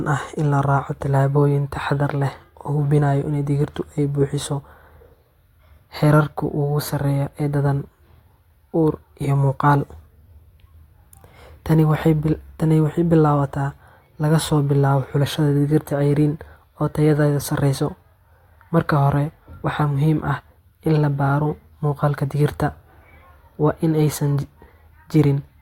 ah in la raaco tallaabooyin taxadar leh oo hubinaya in digirtu ay buuxiso heerarka ugu sarreeya ee dhadhan, ur, iyo muuqaal. Tani waxay bilaabataa laga soo bilaabo xulashada digirta ceeriin oo tayadeedu sareyso. Marka hore, waxaa muhiim ah in la baaro muuqaalka digirta waa in aysan jirin